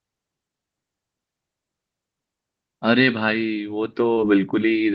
अरे भाई वो तो बिल्कुल ही